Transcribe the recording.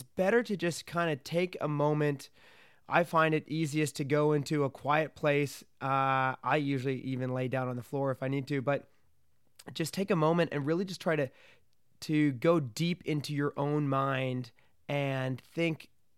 better to just kind of take a moment. I find it easiest to go into a quiet place. Uh, I usually even lay down on the floor if I need to, but just take a moment and really just try to to go deep into your own mind and think